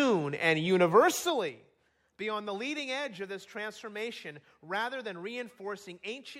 soon and universally be on the leading edge of this transformation rather than reinforcing ancient